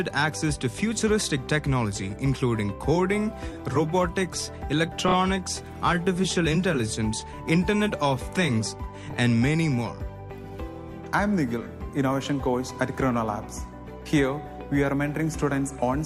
access to futuristic technology including coding, robotics, electronics, artificial intelligence, Internet of Things, and many more. I'm Nigel, Innovation Coach at Crinno Labs. Here, we are mentoring students on